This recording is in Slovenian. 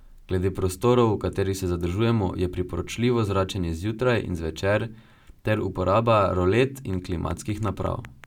Glede prostorov, v katerih se zadržujemo, je priporočljivo zračenje zjutraj in zvečer ter uporaba rolet in klimatskih naprav.